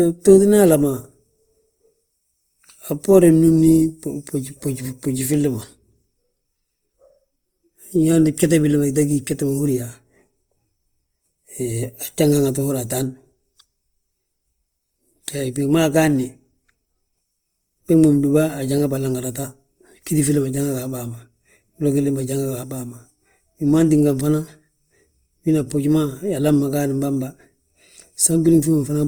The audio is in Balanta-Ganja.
btootina alama, a bboorin mnúmni fboji, fboji filli ma. Inyaande bjeti billi ma tita gi bjeti ma húri yaa. Hee, aa jjanga ŋati holla ataan, he bigi ma agaadni, bég ma bindúba ajanga bà laŋrata, fgíti filli ma janga ga a bàa ma, glo gilli ma janga ga a bàa ma. Wi ma ntínga fana, fina boji ma alam ma gaadin bàmba, san gwilin fi ma fana